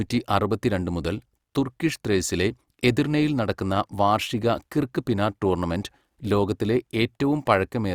മുന്നൂറ്റിയറുപത്തി രണ്ട് മുതൽ തുർക്കിഷ് ത്രേസിലെ എദിർനെയിൽ നടക്കുന്ന വാർഷിക കിർക്ക്പിനാർ ടൂർണമെന്റ് ലോകത്തിലെ ഏറ്റവും പഴക്കമേറിയ